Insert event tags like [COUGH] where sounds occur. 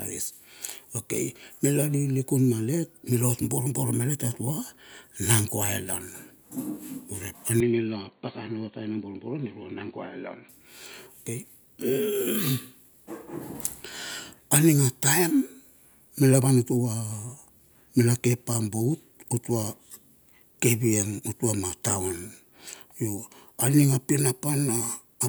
ice. Okai mila lilikun malet mila ot borbor malet atua nango island [NOISE] urep a numila pakana ot aina borborian irua nango island. Okai [NOISE] aning ataem mila van utua mila ke pa a bout utua kavieng utua ma taon. Yo aning pinapa na